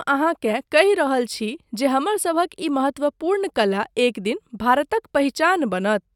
अहाँकेँ कहि रहल छी जे हमरसभक ई महत्त्वपूर्ण कला एकदिन भारतक पहिचान बनत।